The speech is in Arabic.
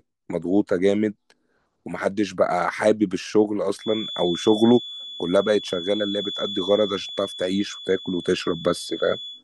مضغوطه جامد ومحدش بقى حابب الشغل أصلا أو شغله كلها بقت شغالة اللي هي بتأدي غرض عشان تعرف تعيش وتاكل وتشرب بس فاهم